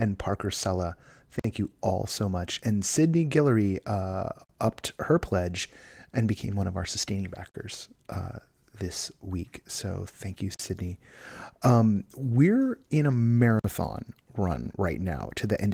and Parker Sella. Thank you all so much. And Sydney Guillory uh, upped her pledge and became one of our sustaining backers uh, this week. So thank you, Sydney. Um, we're in a marathon run right now to the end